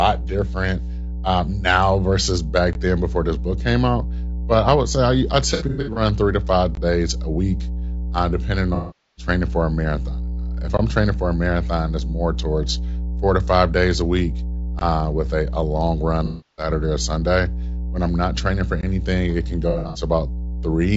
lot different um, now versus back then before this book came out. But I would say I, I typically run three to five days a week, uh, depending on training for a marathon. If I'm training for a marathon, that's more towards four to five days a week uh, with a, a long run Saturday or Sunday. When I'm not training for anything, it can go down to about three,